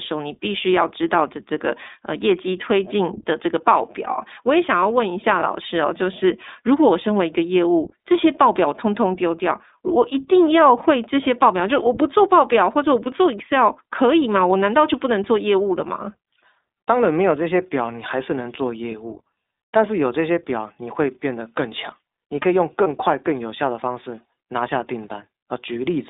时候，你必须要知道这这个呃业绩推进的这个报表。我也想要问一下老师哦，就是如果我身为一个业务，这些报表通通丢掉，我一定要会这些报表，就我不做报表或者我不做 Excel 可以吗？我难道就不能做业务了吗？当然没有这些表，你还是能做业务，但是有这些表，你会变得更强。你可以用更快、更有效的方式拿下订单啊！举个例子，